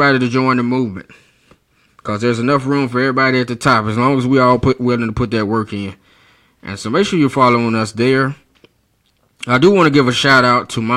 everybody to join the movement. Because there's enough room for everybody at the top as long as we all put willing to put that work in. And so make sure you're following us there. I do want to give a shout out to